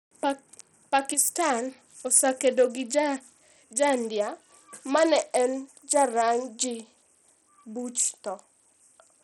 Pakistan oseng'edo ne ja ndia ma ne en ja rang' ji buch tho